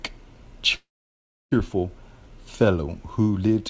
cheerful fellow who lived